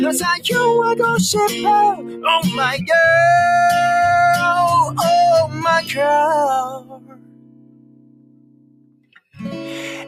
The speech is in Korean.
널 사용하고 싶어 Oh my girl Oh my girl